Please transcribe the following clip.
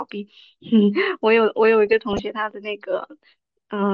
闭。嗯，我有我有一个同学，他的那个嗯